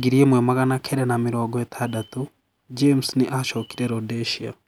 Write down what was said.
ngiri ĩmwe magana kenda na mĩrongo ĩtandatũ, James nĩ acokire Rhodesia